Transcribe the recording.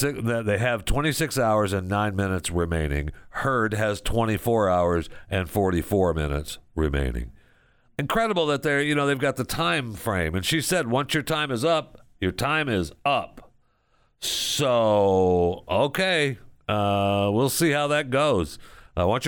they have 26 hours and 9 minutes remaining. Heard has 24 hours and 44 minutes remaining. Incredible that they're, you know, they've got the time frame. And she said once your time is up, your time is up. So, okay. Uh, we'll see how that goes. Uh, once your